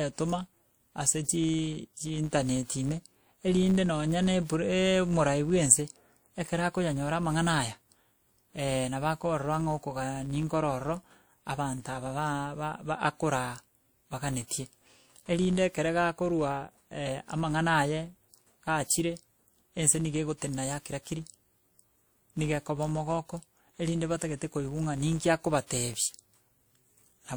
bayetoma ase chiiii chii internet ime, erinde nonye na epre eeee omorai bwa ense, ekero akoyanyora amang'ana aya, nabo akorora ng'a okogaani nkoro ororo, abanto aba ba baaaa ba ba akoraa baganetie, erinde ekere gakorwa amang'ana aye, achire ense niga egotenena yakira kiri, niga ekoba omogoko erinde batagete koigwa ng'a ninki akobatebi.